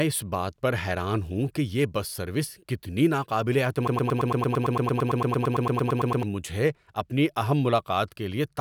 اس بات پر حیران ہوں کہ یہ بس سروس کتنی ناقابل اعتماد مجھے اپنی اہم ملاقات کے لیے